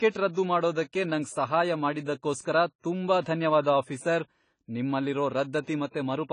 Ticket ರದ್ದು ಮಾಡೋದಕ್ಕೆ ನಂಗ್ ಸಹಾಯ ಮಾಡಿದ್ದಕ್ಕೋಸ್ಕರ ತುಂಬಾ ಧನ್ಯವಾದ ಆಫೀಸರ್! ನಿಮ್ಮಲ್ಲಿರೋ ರದ್ದತಿ ಮತ್ತೆ